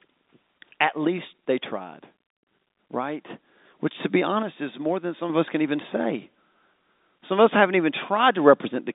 at least they tried, right? Which, to be honest, is more than some of us can even say. Some of us haven't even tried to represent the